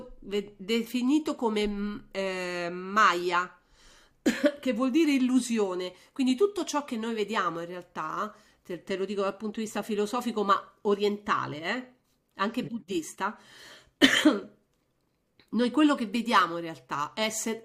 ve- definito come mm, eh, Maya, che vuol dire illusione. Quindi tutto ciò che noi vediamo in realtà, te, te lo dico dal punto di vista filosofico, ma orientale, eh, anche buddista, Noi quello che vediamo in realtà è, se-